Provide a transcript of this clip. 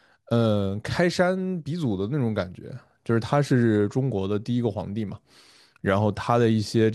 嗯、呃开山鼻祖的那种感觉，就是他是中国的第一个皇帝嘛，然后他的一些